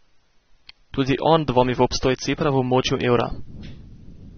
Tudi on dvomi v obstoj Cipra v območju evra.